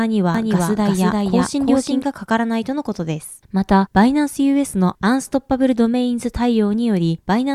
ーにはガス代や更新料金がかからないとのことです。また、バイナンス US のアンストッパブルドメインズ対応により、バイナ